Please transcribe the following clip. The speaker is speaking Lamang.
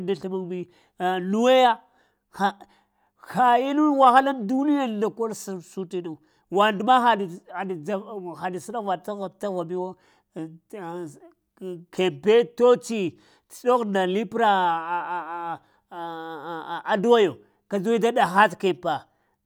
daŋ sləmuŋ mi ah nuweya, ha-ha-innaŋ wahala aŋ duniya nda kol sənat’ sutinu, wandma haɗ-had haɗ səɗaghva tətəghva miwo penke ɗotsi tə ɗoh nda lipra a duwayiŋ ka dzuwi da ɗahat kenpa